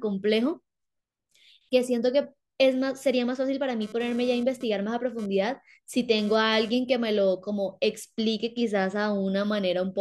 complejo que siento que es más, sería más fácil para mí ponerme ya a investigar más a profundidad si tengo a alguien que me lo como explique quizás a una manera un